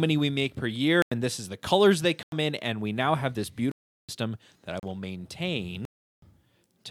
many we make per year and this is the colors they come in and we now have this beautiful system that I will maintain to